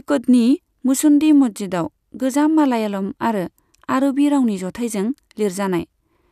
क'झिक'डनि मुचुन्डी मस्जिदाव गोजाम मालयालम आरो आरबी रावनि जथाइजों लिरजानाय,